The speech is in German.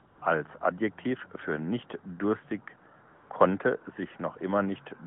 als Adjektiv für nicht-durstig konnte sich noch immer nicht